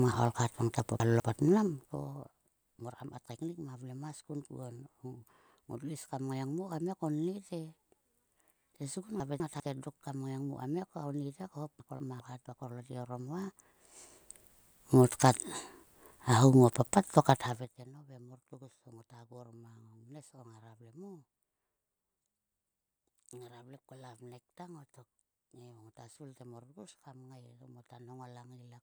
nga kolkha to ngta lol o papat mnam to mor kamkat kaeknik ma vlemas kunkuon. Ngotlo is kam ngai ngmo kam ngai konnit e. Tesgun ngat havaite dok kam ngai ngmo konit he khop ma kolkha to korlotge orom va. Ngot kat hahoung o papat kat kavai te, nove mor tgus. Ko ngota gor mang o nges ko ngara vle mo, ngara vle kkol a vnek tang o tok. He ngota svil te mor tgus kam ngai. Ngota nhong o langail